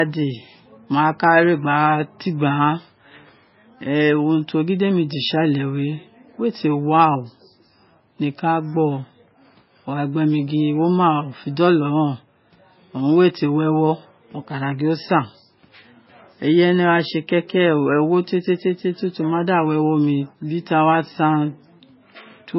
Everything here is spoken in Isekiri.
dée maka ré gba ti gbi aghan urun tiwo din dé mi din si ale wé wéè té wa o niko owun a gbóò awa gin gbe gin ofo dolo ren ogho éè té wi ewo mo ka da gin o san éyi ene wa sé kẹke ewo tie tie ti o dawi ewo mi bi tie wa sau to